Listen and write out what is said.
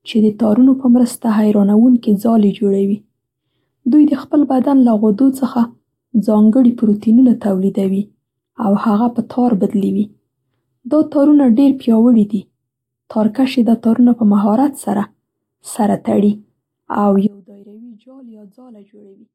چې د تارونو په مرسته حیرانوونکې ځالې جوړوي. دوی د خپل بدن له غدو څخه ځانګړي پروټینونه تولیدوي او هغه په تار بدلوي. دا تارونه ډېر پیاوړي دي. تارکشې دا تارونه په مهارت سره، سره تړي او